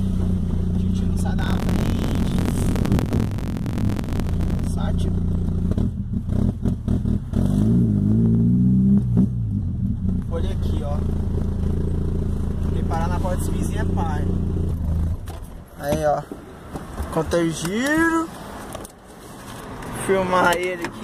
assim é pai. Aí, ó. Conta giro. Filmar ele aqui.